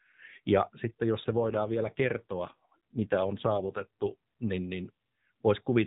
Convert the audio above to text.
Ja sitten jos se voidaan vielä kertoa, mitä on saavutettu, niin, niin voisi